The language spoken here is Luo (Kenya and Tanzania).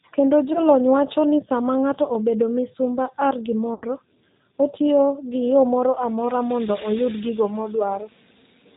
Kendo jolony wacho ni sama ng'ato obedo misumba ar gimoro, otiyo gi yo moro amora mondo oyud gigo modwaro.